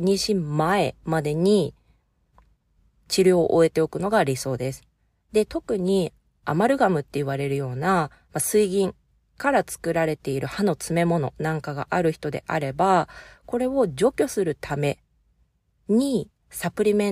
妊娠前までに治療を終えておくのが理想です。で、特にアマルガムって言われるような、まあ、水銀から作られている歯の詰め物なんかがある人であれば、これを除去するためにサプリメ